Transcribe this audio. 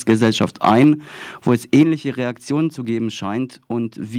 Dominanzgesellschaft ein, wo es ähnliche Reaktionen zu geben scheint und wie